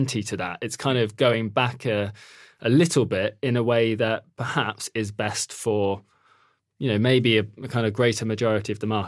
anti to that it's kind of going back a, a little bit in a way that perhaps is best for you know, maybe a, a, kind of greater majority of the market.